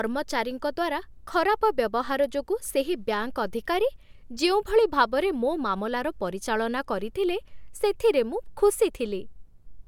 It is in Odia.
କର୍ମଚାରୀଙ୍କ ଦ୍ୱାରା ଖରାପ ବ୍ୟବହାର ଯୋଗୁଁ ସେହି ବ୍ୟାଙ୍କ ଅଧିକାରୀ ଯେଉଁଭଳି ଭାବରେ ମୋ ମାମଲାର ପରିଚାଳନା କରିଥିଲେ, ସେଥିରେ ମୁଁ ଖୁସି ଥିଲି।